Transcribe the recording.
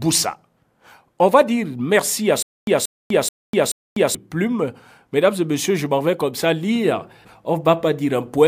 Boussa. On va dire merci à ce plume. Mesdames et messieurs, je m'en vais comme ça lire. On ne va pas dire un poème,